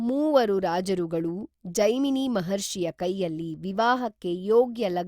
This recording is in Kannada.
ಮೂವರು ರಾಜರುಗಳೂ ಜೈಮಿನಿ ಮಹರ್ಷಿಯ ಕೈಯಲ್ಲಿ ವಿವಾಹಕ್ಕೆ ಯೋಗ್ಯ